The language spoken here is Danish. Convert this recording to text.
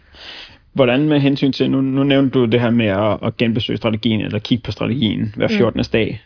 Hvordan med hensyn til, nu, nu nævnte du det her med at, at genbesøge strategien, eller kigge på strategien hver 14. Mm. dag.